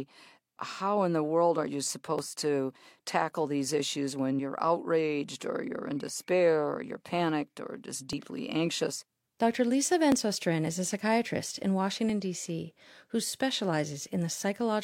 How in the world are you supposed to tackle these issues when you're outraged or you're in despair or you're panicked or just deeply anxious? Dr. Lisa Van Susteren is a psychiatrist in Washington, D.C., who specializes in the psychological